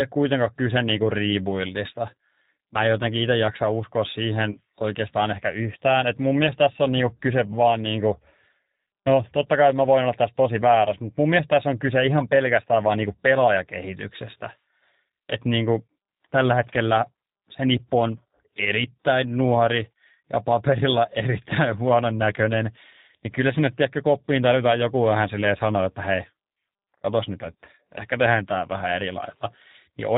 ole kuitenkaan kyse niinku rebuildista. Mä en jotenkin itse jaksa uskoa siihen oikeastaan ehkä yhtään. Et mun mielestä tässä on niinku kyse vaan niinku, no totta kai mä voin olla tässä tosi väärässä, mutta mun mielestä tässä on kyse ihan pelkästään vaan niinku pelaajakehityksestä. Et niinku, tällä hetkellä se nippu on erittäin nuori ja paperilla erittäin huonon näköinen. Niin kyllä sinne tiedätkö koppiin tarvitaan joku vähän silleen sanoa, että hei, katos nyt, että ehkä tehdään tämä vähän eri lailla. Niin